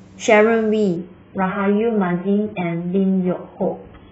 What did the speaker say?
Sharon Wee Rahayu Mahzam and Lim Yew Hock